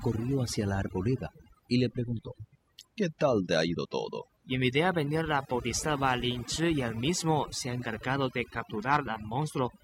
corrió hacia la arboleda y le preguntó. ¿Qué tal te ha ido todo? Y en mi idea venir la bodhisattva Lin y él mismo se ha encargado de capturar al monstruo